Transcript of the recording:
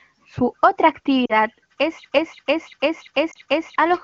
Su otra actividad es a los